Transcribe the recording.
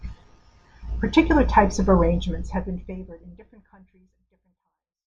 Particular types of arrangements have been favored in different countries at different times.